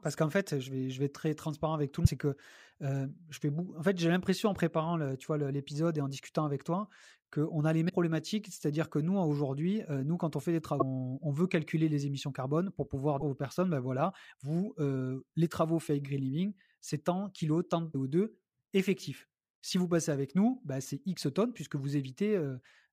parce qu'en fait, je vais, je vais être très transparent avec tout C'est que euh, En fait, j'ai l'impression en préparant le, tu vois, l'épisode et en discutant avec toi qu'on a les problématiques. C'est-à-dire que nous, aujourd'hui, euh, nous, quand on fait des travaux, on, on, veut calculer les émissions carbone pour pouvoir aux personnes, ben voilà, vous, euh, les travaux faits avec Green Living, c'est tant kilos, tant CO2 effectif. Si vous passez avec nous, bah c'est X tonnes puisque vous évitez